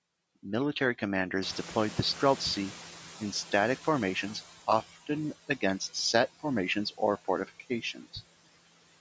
Military commanders deployed the streltsy in static formations, often against set formations or fortifications.